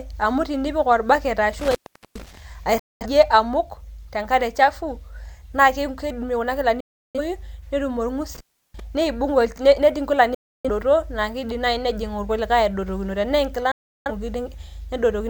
,amu tinipik orbaket ashu airagie amuk te nkare chafu naa keii keidim kuna kilani neng'oyu, netum orng'usil niebung ol,, netii nkilani naadoto naa keidim naai nijing kulikae aadotokino, tenaa enkila nedung'okino nedotokino